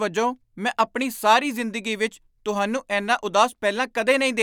ਵਜੋਂ ਮੈਂ ਆਪਣੀ ਸਾਰੀ ਜ਼ਿੰਦਗੀ ਵਿੱਚ ਤੁਹਾਨੂੰ ਇੰਨਾ ਉਦਾਸ ਪਹਿਲਾਂ ਕਦੇ ਨਹੀਂ